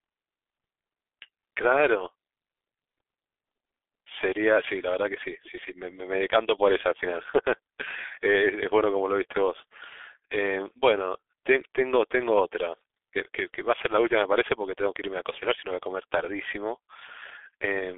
Claro. Sería, sí, la verdad que sí, sí, sí, me, me- me decanto por esa al final. Eh, Es, es bueno como lo viste vos. Eh, bueno, te- tengo, tengo otra, que, que- que va a ser la última, me parece, porque tengo que irme a cocinar, si no voy a comer tardísimo. Eh,